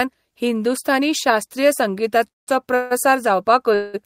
हिंदुस्थानी शास्त्रीय संगीताचो प्रसार जावपाकय